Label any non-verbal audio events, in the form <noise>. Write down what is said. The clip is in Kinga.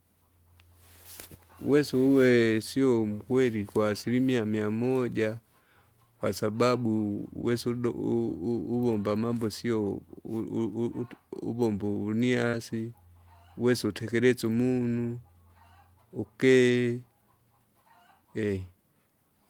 <noise> uwese uwe sio mkweri kwa asilimia miamoja, <noise> kwasababu uwesa udo u- u- uvomba <noise> amambo sio u- u- uto- uvomba uvunyasi, <noise> uwesa utekerese umunu, <noise> ukee. <noise> <hesitation>